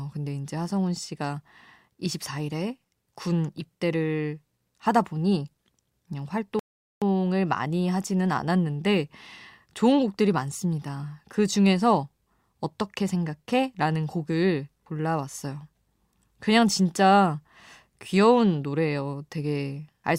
근데 이제 하성훈 씨가 24일에 군 입대를 하다 보니 그냥 활동을 많이 하지는 않았는데 좋은 곡들이 많습니다. 그 중에서 어떻게 생각해? 라는 곡을 올라왔어요. 그냥 진짜 귀여운 노래예요. 되게